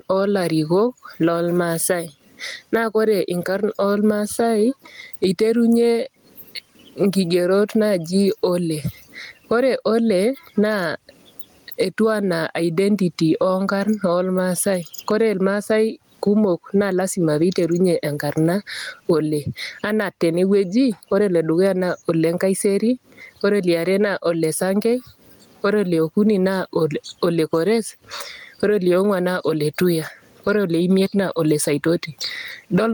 oolarikok loormaasai, naa ore nkarna oormaasai naa iterunye inkigerot naaji ole, ore ole netiu anaa identity oo nkarn oormaasae ,ore irmaasae kumok, na a lasima pee iterunye enkarna ole, anaa tene wueji, ore ole dukuya naa ole nkaiserry, ore oliare naa ole sankei, ore oliokuni naa ole kores, ore oliong'uan naa ole letuya, ore ole miet naa ole saitoti. idol